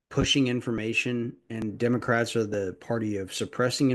pushing information and Democrats are the party of suppressing